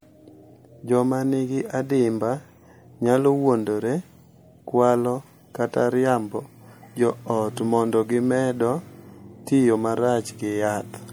Joma nigi adimba nyalo wuondore, kwalo, kata riambo jo ot mondo gimedo tiyo marach gi yath,